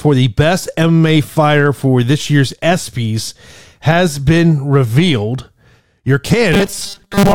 for the best MMA fighter for this year's ESPYS has been revealed. Your candidates: Kamaru